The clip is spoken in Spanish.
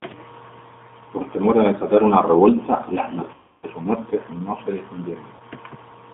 Por temor a desatar una revuelta, las noticias de su muerte no se difundieron.